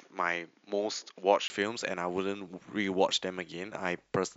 my most watched films and I wouldn't rewatch them again I personally